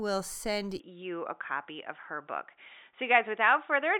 will send you a copy of her book. So, you guys, without further